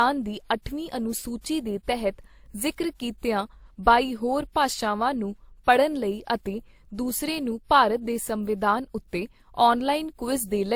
ਦੀ ਅੱਠਵੀਂ ਅਨੁਸੂਚੀ ਦੇ ਤਹਿਤ ਜ਼ਿਕਰ ਕੀਤੀਆਂ ਬਾਈ ਹੋਰ ਭਾਸ਼ਾਵਾਂ ਨੂੰ ਪੜ੍ਹਣ ਲਈ ਅਤੇ ਦੂਸਰੇ ਨੂੰ ਭਾਰਤ ਦੇ ਸੰਵਿਧਾਨ ਉੱਤੇ ਔਨਲਾਈਨ ਕੁਇਜ਼ ਦੇ